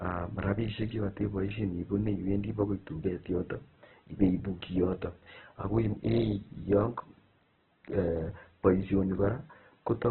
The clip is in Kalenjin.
ako bose um rabiisiek che koteboisien ibune iwendi bakoi dukek yoto ibeibu kiyoto, boisioni kora